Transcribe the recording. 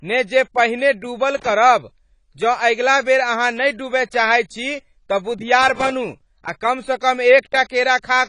ने जे पानिमे डूबल करब। जँ अगिला बेर अहाँ नहि डूबय चाहैत छी तँ बुधियार बनू आ कमसँ कम एकटा केरा खा